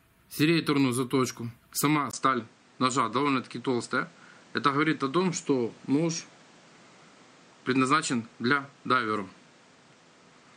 серейторную заточку. Сама сталь ножа довольно-таки толстая. Это говорит о том, что нож предназначен для дайвера.